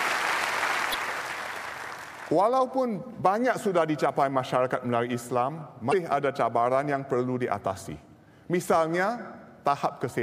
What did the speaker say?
Walaupun banyak sudah dicapai masyarakat melalui Islam, masih ada cabaran yang perlu diatasi. Misalnya, tahap